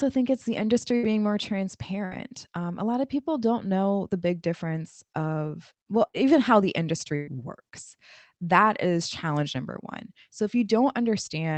think it's the industry being more transparent. Um, a lot of people don't know the big difference of, well, even how the industry works. That is challenge number one. So if you don't understand,